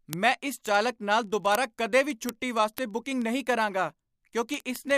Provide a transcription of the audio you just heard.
ਮੈਂ ਇਸ ਚਾਲਕ ਨਾਲ ਦੁਬਾਰਾ ਕਦੇ ਵੀ ਛੋਟੀ ਵਾਸਤੇ ਬੂਕੀੰਗ ਨਹੀਂ ਕਰਾਂਗਾ ਕਿਉਂਕਿ ਇਸ ਨੇ